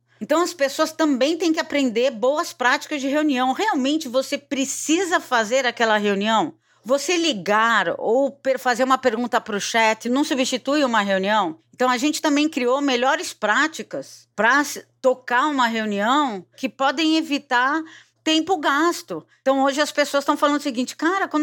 Então as pessoas também têm que aprender boas práticas de reunião. Realmente você precisa fazer aquela reunião? Você ligar ou fazer uma pergunta para o chat não substitui uma reunião? Então, a gente também criou melhores práticas para tocar uma reunião que podem evitar tempo gasto. Então, hoje as pessoas estão falando o seguinte, cara, quando